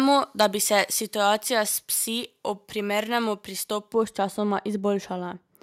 da bi se situacija s psi, ob primernemu pristopu, sčasoma izboljšala.